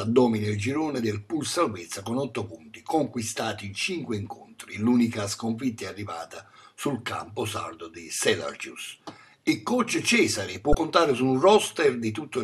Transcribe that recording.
domina il girone del Pur Salvezza con 8 punti conquistati in 5 incontri. L'unica sconfitta è arrivata sul campo sardo di Selargius. Il coach Cesare può contare su un roster di tutto